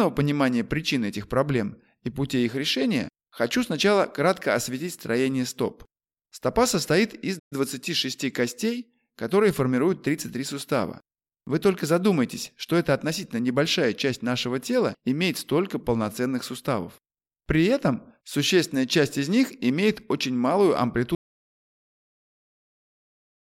понимания причин этих проблем и путей их решения хочу сначала кратко осветить строение стоп. Стопа состоит из 26 костей, которые формируют 33 сустава. Вы только задумайтесь, что эта относительно небольшая часть нашего тела имеет столько полноценных суставов. При этом Существенная часть из них имеет очень малую амплитуду цель.